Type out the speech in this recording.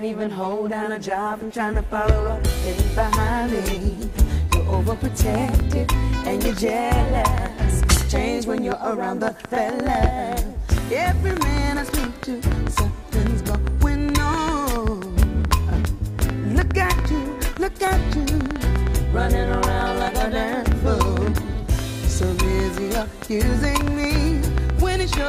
even hold down a job I'm trying to follow up and behind me You're overprotective and you're jealous Change when you're around the fella. Every man I speak to, something's going on Look at you, look at you Running around like a damn fool So busy accusing me When it's